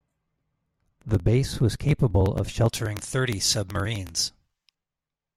The base was capable of sheltering thirty submarines.